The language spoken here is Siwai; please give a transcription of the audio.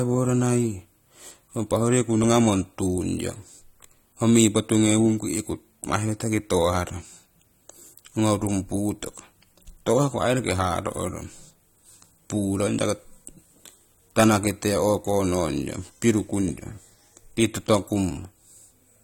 mukaiworana yii. Impa ho riku nungamong tuung yong ho mii potungewungku i'ku masiketeki tooharong ongo rung puutoko, toohaku aii roki haaro'rong puurong, tanakite o'ko ngong yong tii pirukungyong tii totokummo.